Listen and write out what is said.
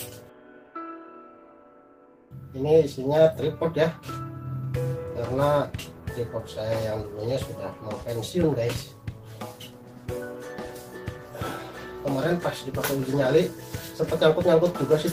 ini isinya tripod ya karena tripod saya yang dulunya sudah mau pensiun guys kemarin pas dipakai uji nyali sempat nyangkut-nyangkut juga sih